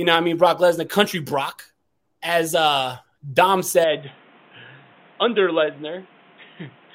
know, I mean, Brock Lesnar, country Brock, as uh, Dom said, under Lesnar,